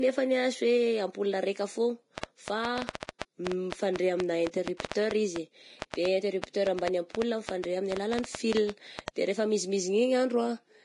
nefa ah sy hoe ampola raika fô fa m-mifandray amigna interipteur izy, de interipteur mban'ny ampola mifandray amin'ny alalan'ny fil, de rehefa mizimizigna igny ny andro ah,